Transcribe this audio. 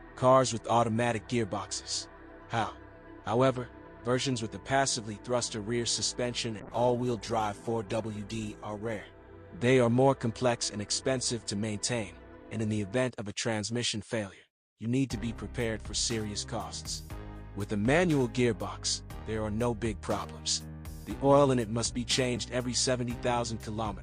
Cars with automatic gearboxes. How? However, versions with a passively thruster rear suspension and all-wheel drive 4WD are rare. They are more complex and expensive to maintain, and in the event of a transmission failure, you need to be prepared for serious costs. With a manual gearbox, there are no big problems. The oil in it must be changed every 70,000 kilometers.